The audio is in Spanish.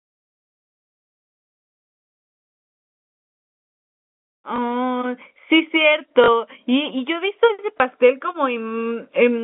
Oh, sí, cierto. Y, y yo he visto ese pastel como en,